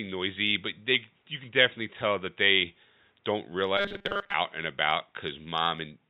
noisy, but they you can definitely tell that they don't realize that they're out and about because mom and